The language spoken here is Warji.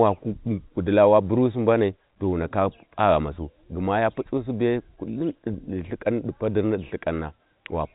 waku ƙudilla wa burusi mbanai wu ndaka p’a ghamasu gma ya pucusi be di padirna wa